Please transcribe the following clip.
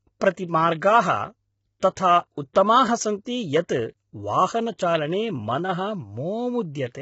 प्रति मार्गाः तथा उत्तमाः सन्ति यत् वाहनचालने मनः मोमुद्यते।